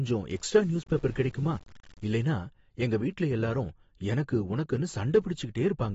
கொஞ்சம் extra newspaper கிடைக்குமா? இல்லைனா எங்க வீட்ல எல்லாரும் எனக்கு உனக்குனு சண்டை பிடிச்சுக்கிட்டே இருப்பாங்க.